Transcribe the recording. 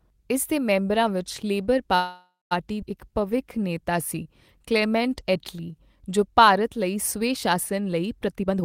ਇਸ ਦੇ ਮੈਂਬਰਾਂ ਵਿੱਚ ਲੇਬਰ ਪਾਰਟੀ ਇੱਕ ਭਵਿੱਖ ਨੇਤਾ ਸੀ "ਕਲੇਮੈਂਟ ਐਟਲੀ" ਜੋ ਭਾਰਤ ਲਈ ਸਵੈ ਸ਼ਾਸਨ ਲਈ ਪ੍ਰਤੀਬੱਧ ਹੋ